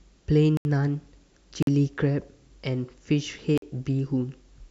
Plain Naan Chilli Crab and Fish Head Bee Hoon